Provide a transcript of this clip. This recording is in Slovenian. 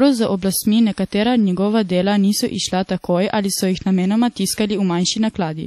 z oblastmi nekatera njegova dela niso izšla takoj ali so jih namenoma tiskali v manjši nakladi.